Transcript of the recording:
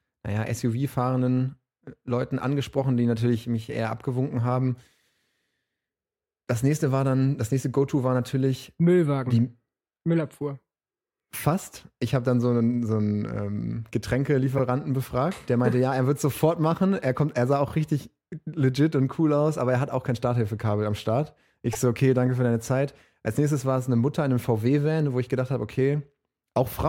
naja, SUV-fahrenden äh, Leuten angesprochen, die natürlich mich eher abgewunken haben. Das nächste war dann, das nächste Go-To war natürlich. Müllwagen. Die Müllabfuhr. Fast. Ich habe dann so einen, so einen ähm, Getränkelieferanten befragt, der meinte, ja, er wird sofort machen. Er kommt, er sah auch richtig legit und cool aus, aber er hat auch kein Starthilfekabel am Start. Ich so, okay, danke für deine Zeit. Als nächstes war es eine Mutter in einem VW-Van, wo ich gedacht habe, okay, auch